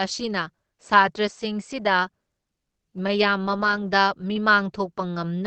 ꯑꯁꯤꯅ ꯁꯥꯇ꯭ꯔꯁꯤꯡꯁꯤꯗ ꯃꯌꯥꯝ ꯃꯃꯥꯡꯗ ꯃꯤꯃꯥꯡ ꯊꯣꯛꯄ ꯉꯝꯅꯕ